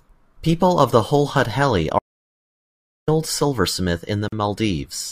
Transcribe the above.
People of Hulhudheli are skilled silversmith in the maldives.